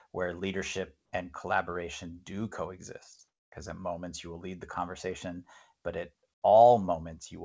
where leadership and collaboration do coexist because at moments you will lead the conversation but at all moments you